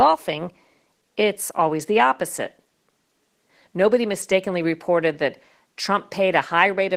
golfing. It's always the opposite. Nobody mistakenly reported that Trump paid a high rate